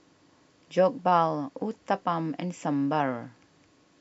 Jokbal Uthapam and Sambar